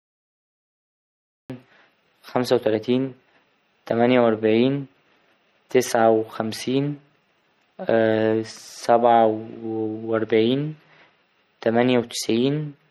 خمسة وتلاتين تمانية وأربعين تسعة وخمسين سبعة وأربعين تمانية وتسعين